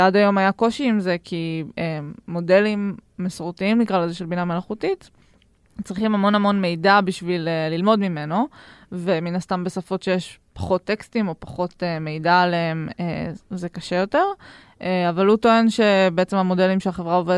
שעד היום היה קושי עם זה, כי אמ, מודלים מסורתיים, נקרא לזה, של בינה מלאכותית, צריכים המון המון מידע בשביל אה, ללמוד ממנו, ומן הסתם בשפות שיש פחות טקסטים או פחות אה, מידע עליהם, אה, זה קשה יותר. אבל הוא טוען שבעצם המודלים שהחברה עובדת